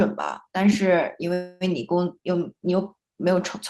准吧，但是因为你工又你又没有创